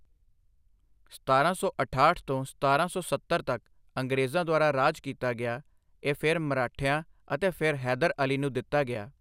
ਸਤਾਰਾਂ ਸੌ ਅਠਾਹਠ ਤੋਂ ਸਤਾਰਾਂ ਸੌ ਸੱਤਰ ਤੱਕ ਅੰਗਰੇਜ਼ਾਂ ਦੁਆਰਾ ਰਾਜ ਕੀਤਾ ਗਿਆ, ਇਹ ਫਿਰ ਮਰਾਠਿਆਂ ਅਤੇ ਫਿਰ ਹੈਦਰ ਅਲੀ ਨੂੰ ਦਿੱਤਾ ਗਿਆ।